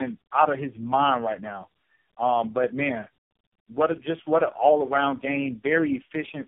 out of his mind right now. Um, but man, what a just what an all around game. Very efficient,